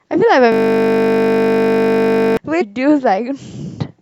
I mean like when reduce like